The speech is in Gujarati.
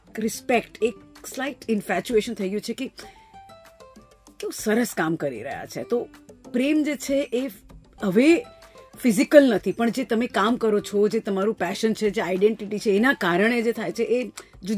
એક રિસ્પેક્ટ એક સ્લાઇટ ઇન્ફેચ્યુએશન થઈ ગયું છે કે કેવું સરસ કામ કરી રહ્યા છે તો પ્રેમ જે છે એ હવે ફિઝિકલ નથી પણ જે તમે કામ કરો છો જે તમારું પેશન છે જે આઈડેન્ટિટી છે એના કારણે જે થાય છે એ જુદી